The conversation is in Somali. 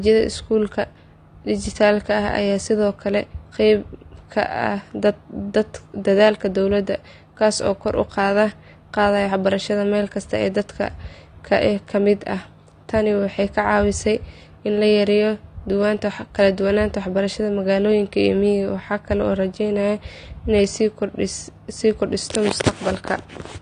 skulka digitalka ah aya sidiokale qeyb kaah dadhalka dowlada, tasi oo kor uqadayah waxbarashada melkista aay dadka kamid ah waxay kacawise ini layereyo kaladuwanta baxbarashada magaloyinka iyo migaa waxa kale oo an rajenaya ini si kordisto mustacmalka.